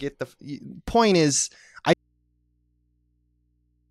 get the point is i if